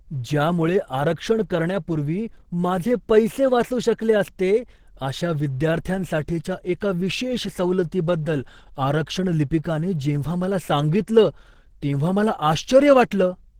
ज्यामुळे आरक्षण करण्यापूर्वी माझे पैसे वाचू शकले असते, अशा विद्यार्थ्यांसाठीच्या एका विशेष सवलतीबद्दल आरक्षण लिपिकाने जेव्हा मला सांगितलं, तेव्हा मला आश्चर्य वाटलं.